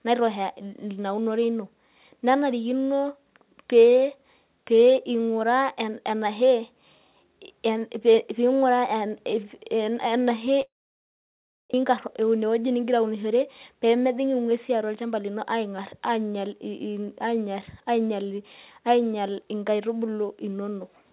ina unore ino, nenarikino pee pee,